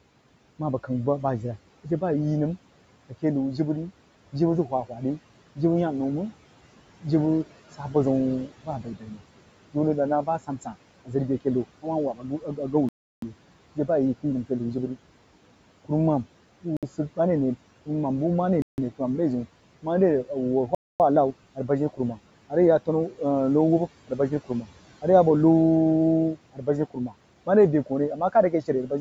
a bəg kag ba ajilai a she bah a yi yi nəm a keh liu jibə ri jibə zəg uha uha ri jibə yahn nou nang jibə sah buh bah abai-bai mang jibə rig lahd nah bah asan-san nzəg rig bie akeh jiri awah wahb a gəu liu a she bah yi yi kəi yi nəm a keh liu jibə ri kurumam kuruman bəg mare ane mare a wuh a whad a labbah a rig bahd jini kurumam a rig yah a tanu liu awubba a rig bahd jini kurumam a rig yah bah liu a rig bahd jini kurumam mare bəa kwoh ri a mah kahd re neh a rig bahd